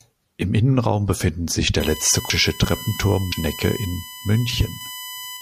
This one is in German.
Im Innenraum befindet sich der letzte gotische Treppenturm Schnecke in München.